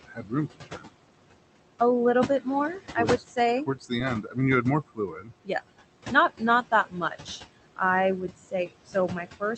had room to turn. A little bit more, towards, I would say. Towards the end. I mean, you had more fluid. Yeah. Not not that much. I would say so my first one,